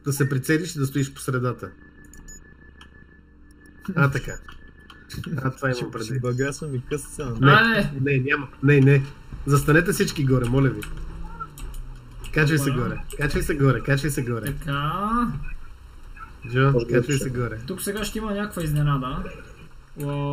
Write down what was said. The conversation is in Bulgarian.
да се прицелиш и да стоиш по средата. А, така. А, това има е преди. Ще багасвам и къс цял. Не, а, не, няма. Не, не. Застанете всички горе, моля ви. Качвай се горе, качвай се горе, качвай се горе. Така. Джо, качвай се горе. Тук сега ще има някаква изненада.